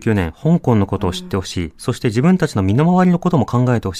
年、香港のことを知ってほしい、うん、そして自分たちの身の回りのことも考えてほ